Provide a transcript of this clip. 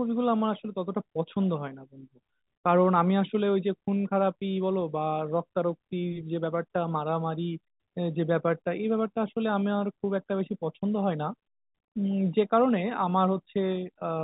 মুভিগুলো আমার আসলে ততটা পছন্দ হয় না বন্ধু কারণ আমি আসলে ওই যে খুন খারাপি বলো বা রক্তারক্তি যে ব্যাপারটা মারামারি আহ, যে ব্যাপারটা এই ব্যাপারটা আসলে আমার খুব একটা বেশি পছন্দ হয় না উম, যে কারণে আমার হচ্ছে আহ,